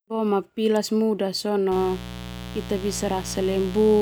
Pilas muda sona ita bisa rasa lembut.